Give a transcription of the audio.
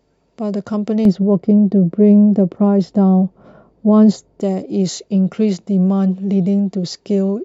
but the company is working to bring the price down once there is increased demand leading to scale